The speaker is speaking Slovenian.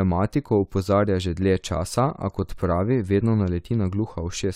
problematiko opozarja že dlje časa, a, kot pravi, vedno naleti na gluha ušesa.